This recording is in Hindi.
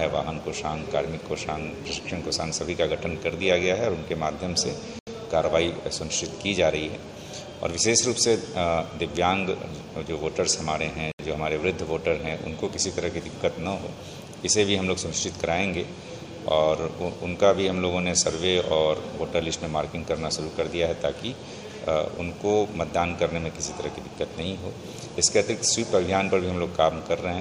है वाहन कोषांग कार्मिक कोषांग प्रशिक्षण कोषांग सभी का गठन कर दिया गया है और उनके माध्यम से कार्रवाई सुनिश्चित की जा रही है और विशेष रूप से दिव्यांग जो वोटर्स हमारे हैं जो हमारे वृद्ध वोटर हैं उनको किसी तरह की दिक्कत न हो इसे भी हम लोग सुनिश्चित कराएंगे और उनका भी हम लोगों ने सर्वे और वोटर लिस्ट में मार्किंग करना शुरू कर दिया है ताकि उनको मतदान करने में किसी तरह की दिक्कत नहीं हो इसके अतिरिक्त स्वीप अभियान पर भी हम लोग काम कर रहे